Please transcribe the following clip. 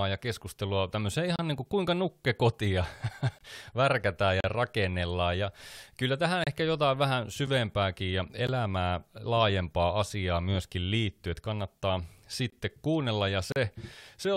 ja keskustelua tämmöiseen ihan niin kuin kuinka nukkekotia värkätään ja rakennellaan ja kyllä tähän ehkä jotain vähän syvempääkin ja elämää laajempaa asiaa myöskin liittyy, että kannattaa sitten kuunnella ja se, se